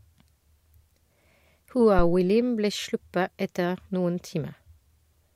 Hua Huilin ble sluppet etter noen timer.